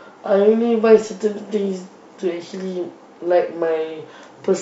I only buy certain things to actually like my